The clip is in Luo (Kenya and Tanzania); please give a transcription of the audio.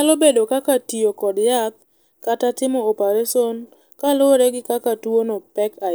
nyalo bedo kaka tiyo kod yath kata timo opereson kaluwore gi kaka tuwono pek